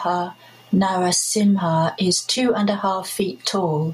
Narasimha is two-and-a-half feet tall.